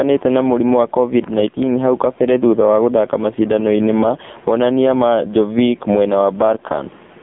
na mũrimũ wa covid-19 hau kabere thutha wa gũthaka mashidano-inĩ ma wonanio ma Djokovic mwena wa balkan.